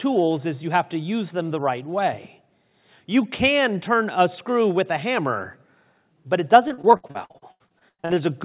tools is you have to use them the right way you can turn a screw with a hammer but it doesn't work well and there's a